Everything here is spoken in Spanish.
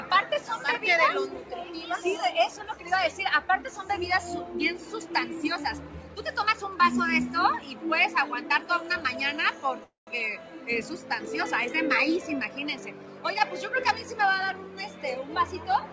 aparte son bebidas. Sí, eso es lo que iba a decir. Aparte son bebidas bien sustanciosas. Tú te tomas un vaso de esto y puedes aguantar toda una mañana porque es sustanciosa, es de maíz, imagínense. Oiga, pues yo creo que a mí sí me va a dar este, un vasito